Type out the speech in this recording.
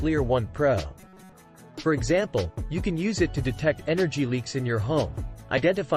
FLIR 1 Pro. For example, you can use it to detect energy leaks in your home, identify